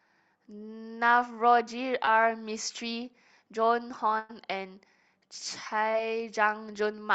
Navroji R Mistri Joan Hon and Chay Jung Jun